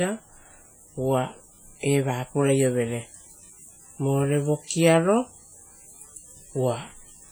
uva eva pura iovere vore vokiaro uva